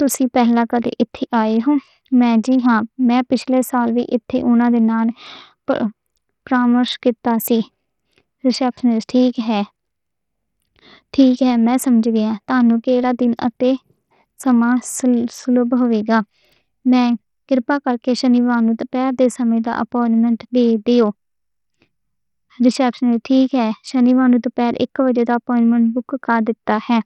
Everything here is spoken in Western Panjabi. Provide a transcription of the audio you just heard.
تُسی پہلے کدے اتھے آئے ہو۔ میں جی ہاں، پچھلے سال وی اوہدے نال پرامرش کیتا سی۔ ریسپشنسٹ ٹھیک ہے، میں سمجھ گیا، تہانوں کِھڑا دن اتے۔ سماں سُہولت ویکھ کے میں خیر پائیں کر کے شنی وار تے سوم وار دے سمیں اپوائنٹمنٹ دے دی لینی ہاں۔ تہانوں کِھڑا دن اتے سماں سُہولت ویکھ کے میں خیر پائیں کر کے شنی وار تے سوم وار دے سمیں اپوائنٹمنٹ دے دیو۔